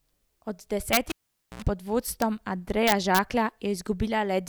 Od desetih pod vodstvom Andreja Žaklja je izgubila le